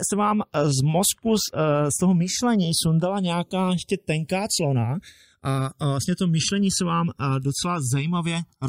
se vám eh, z mozku, z, eh, z toho myšlení sundala nějaká ještě tenká clona a vlastně to myšlení se vám docela zajímavě